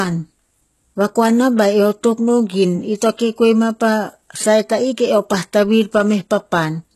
vakuan nom beo tok no gin. I to keh kwe ma pa saitai keo pa tavir pa meh papan.